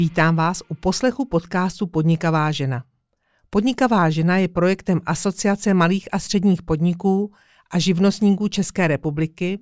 vítám vás u poslechu podcastu Podnikavá žena. Podnikavá žena je projektem Asociace malých a středních podniků a živnostníků České republiky.